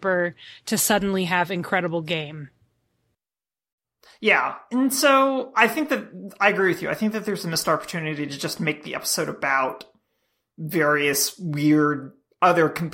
Dipper to suddenly have incredible game. Yeah, and so I think that I agree with you. I think that there's a missed opportunity to just make the episode about various weird other